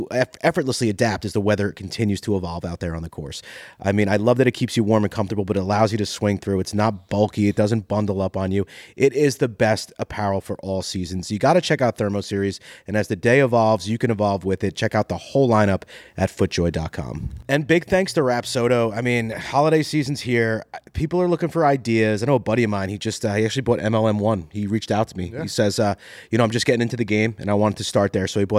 effortlessly adapt as the weather continues to evolve out there on the course. I mean, I love that it keeps you warm and comfortable, but it allows you to swing through. It's not bulky. It doesn't bundle up on you. It is the best apparel for all seasons. You got to check out Thermo Series, and as the day evolves, you can evolve with it. Check out the whole lineup at footjoy.com. And big thanks to Rapsodo. I mean, holiday season's here. People are looking for ideas. I know a buddy of mine, he just uh, he actually bought MLM 1. He reached out to me. Yeah. He says, uh, you know, I'm just getting into the game and I wanted to start there, so he bought